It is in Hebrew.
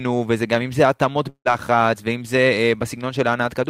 וזה גם אם זה התאמות בלחץ, ואם זה uh, בסגנון של הנעת כדור,